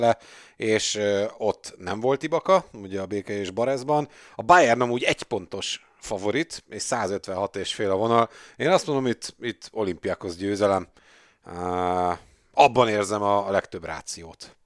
és ott nem volt Ibaka, ugye a Béke és Barezban. A Bayern amúgy egy pontos favorit, és 156 és fél a vonal. Én azt mondom, itt, itt olimpiákhoz győzelem. Uh, abban érzem a, a legtöbb rációt.